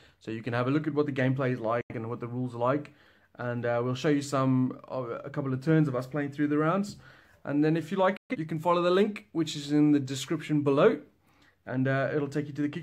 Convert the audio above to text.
so you can have a look at what the gameplay is like and what the rules are like and uh, we'll show you some uh, a couple of turns of us playing through the rounds and then if you like you can follow the link which is in the description below and uh, it'll take you to the